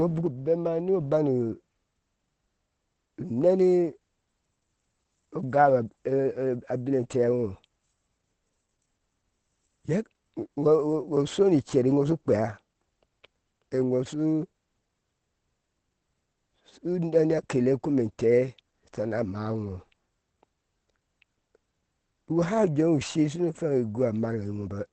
bik ubema nu banu uneni ogau abine ete ŋo ya ŋo ŋo shonu icer eŋo shu kpea eŋo shuu unene akele kome entè sha mawi ino ubak haa uje ŋo shii ushini fweŋ igui amarŋe ŋo ba